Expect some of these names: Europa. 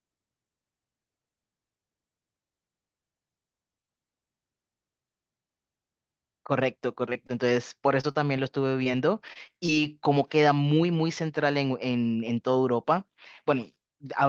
Correcto, correcto. Entonces, por eso también lo estuve viendo y como queda muy, muy central en, en, en toda Europa. Bueno,